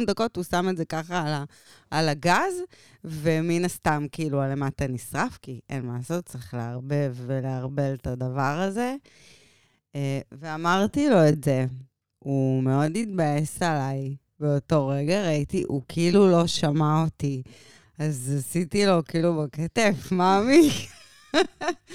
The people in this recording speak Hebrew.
דקות הוא שם את זה ככה על, על הגז, ומן הסתם כאילו הלמטה נשרף, כי אין מה לעשות, צריך לערבב ולערבל את הדבר הזה. אה, ואמרתי לו את זה. הוא מאוד התבאס עליי באותו רגע, ראיתי, הוא כאילו לא שמע אותי. אז עשיתי לו כאילו בכתף, מאמי.